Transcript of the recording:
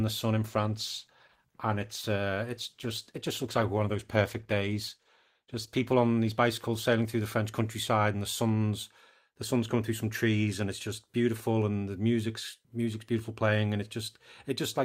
the sun in France, and it's uh, it's just it just looks like one of those perfect days. Just people on these bicycles sailing through the French countryside, and the sun's the sun's coming through some trees, and it's just beautiful, and the music's music's beautiful playing, and it's just it's just like